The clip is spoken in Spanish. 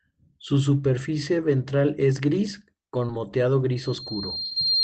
Su superficie ventral es gris con moteado gris oscuro.